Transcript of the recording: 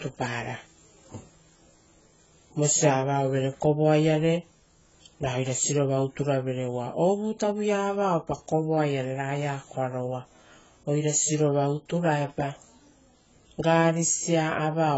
utupara, vosia avaovere kovoaiare ra oira sirova uturavere, uva ovutavuia avaoapa kovoaiare ragai akoaro uva oira sirova uturaepa. Garisia avaopa